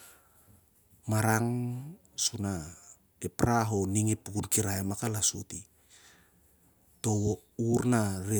marang onep raho ning a pukun kirai rak moh al asoti. Toh wuvur na rereh